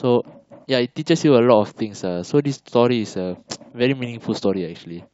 so ya it teaches you a lot of things ah so this story is a very meaningful story ah actually